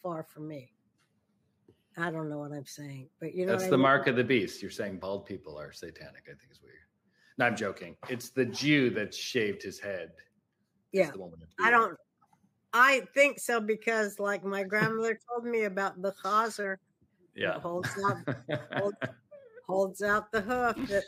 far for me. I don't know what I'm saying, but you know that's the mean? mark of the beast. You're saying bald people are satanic. I think is weird. No, I'm joking. It's the Jew that shaved his head. Yeah, I don't. I think so because, like, my grandmother told me about the chazer. Yeah, holds out, holds, holds out the hoof that's